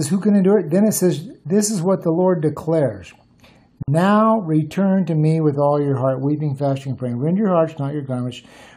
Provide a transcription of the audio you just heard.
Who can endure it? Then it says, This is what the Lord declares. Now return to me with all your heart, weeping, fasting, and praying. Rend your hearts, not your garments.